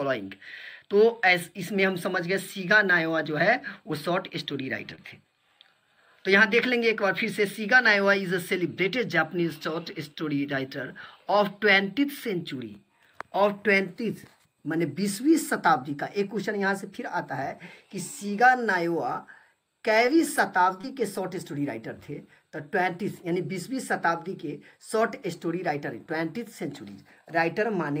following तो इसमें हम समझ गए सीगा नायवा जो है वो शॉर्ट स्टोरी राइटर थे तो यहाँ देख लेंगे एक बार फिर से Shiga Naoya is a celebrated Japanese short story writer of twenty century of twenty मैंने बीसवीं शताब्दी का एक क्वेश्चन यहाँ से फिर आता है कि सीगा नायवा कैवी शताब्दी के शॉर्ट स्टोरी राइटर थे तो ट्वेंटी यानी बीसवीं शताब्दी के short story writer twenty century writer माने